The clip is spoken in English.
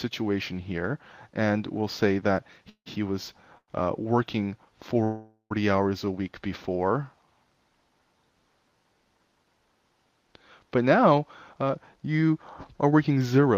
situation here and we'll say that he was uh, working 40 hours a week before But now uh, you are working zero